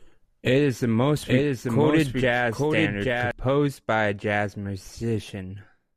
It is the most recorded jazz standard composed by a jazz musician.